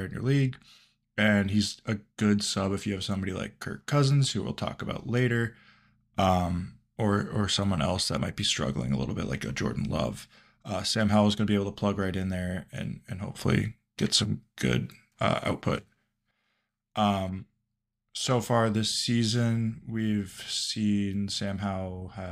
in your league, and he's a good sub if you have somebody like Kirk Cousins, who we'll talk about later, um, or or someone else that might be struggling a little bit, like a Jordan Love. Uh, Sam Howell is going to be able to plug right in there and and hopefully get some good uh, output. Um, so far this season, we've seen Sam Howell